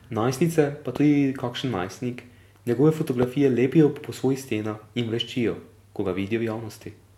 Najstnice, pa tudi kakšen najstnik, njegove fotografije lepijo po svojih stenah in vreščijo, ko ga vidijo v javnosti.